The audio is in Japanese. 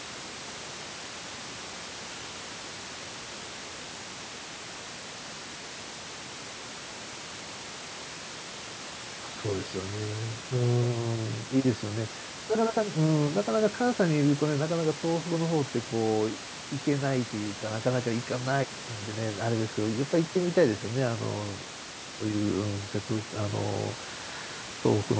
そうですよね。うん、いいですよね。なかなか、うん、なかなか関西にいるとね、なかなか東北の方ってこう、行けないというか、なかなか行かないんでね、あれですけど、やっぱり行ってみたいですよね。あの、そういう、うん瀬戸、あの、東北の